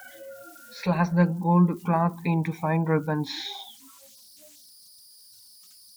Slash the gold cloth into fine ribbons.